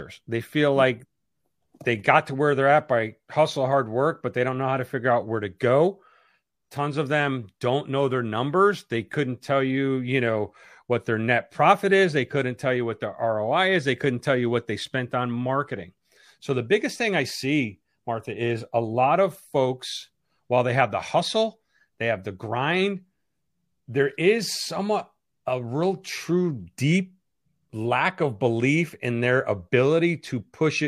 They feel mm-hmm. like they got to where they're at by hustle, hard work, but they don't know how to figure out where to go. Tons of them don't know their numbers. They couldn't tell you, you know, what their net profit is. They couldn't tell you what their ROI is. They couldn't tell you what they spent on marketing. So the biggest thing I see, Martha, is a lot of folks, while they have the hustle, they have the grind, there is somewhat a real true deep lack of belief in their ability to push